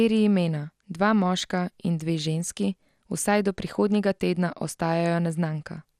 štiri imena, dva moška in dve ženski, vsaj do prihodnjega tedna ostajajo neznanka.